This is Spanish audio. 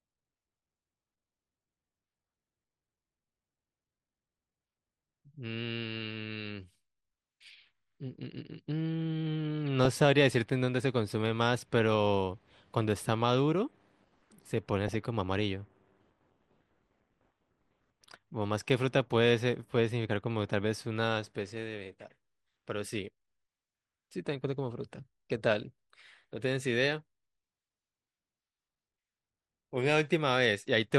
Mm, mm, mm, mm, mm, mm. no sabría decirte en dónde se consume más, pero cuando está maduro, se pone así como amarillo. O más que fruta puede ser- puede significar como tal vez una especie de vegetal. Pero sí, sí, también cuenta como fruta. ¿Qué tal? ¿No tienes idea? Una última vez, y ahí te